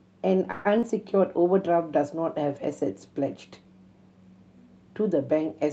an unsecured overdraft does not have assets pledged to the bank as